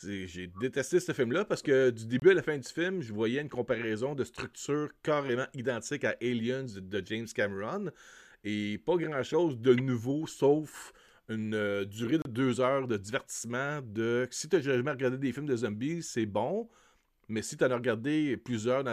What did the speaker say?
J'ai détesté ce film-là parce que du début à la fin du film, je voyais une comparaison de structure carrément identique à Aliens de James Cameron et pas grand-chose de nouveau sauf une euh, durée de deux heures de divertissement de si tu jamais regardé des films de zombies, c'est bon, mais si tu en as regardé plusieurs dans